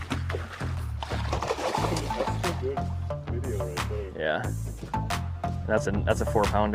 That's right yeah. That's a that's a four pounder.